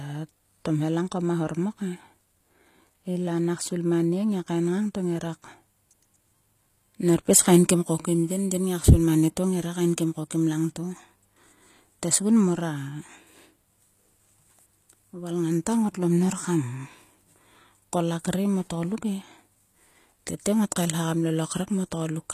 tomhelang ko ma hormok e. I la nak svil ma nie ngiak kain ngang to ngira. ner pis kainkim ko kim yin. Vin ngiak svil ma nieto ngire kainkim ko kim langto. Tesgum mor a valngan ta ngotlo mnor kam kol a kre mot tgoluk e. Tete ngot kaelha kam kol a kre mo tgolukkat